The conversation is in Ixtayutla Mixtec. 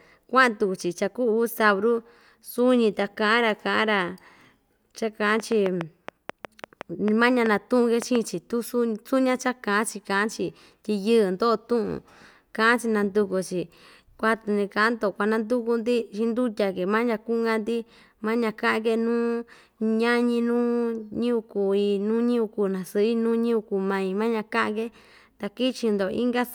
kuaꞌan tuku‑chi cha kuu uu sauru suñi ta kaꞌan‑ra kaꞌan‑ra cha kaꞌan‑chi maña natuꞌu‑ke chiꞌin‑chi tu suñ suñi‑ka cha kaꞌan‑chi kaꞌan‑chi tyi yɨɨ ndoo tuꞌun kaꞌa‑chi nanduku‑chi kuatu ndikaꞌa‑ndo kuananduku‑ndi xindutya‑ke mañika kuꞌunka‑ndi mañika kaꞌan‑ke nuu ñañi nuu ñiyɨvɨ kui ñiyɨvɨ kuu ñasɨꞌi nuu ñiyɨvɨ kuu main mañika kaꞌan‑ke ta kichi‑ndo inka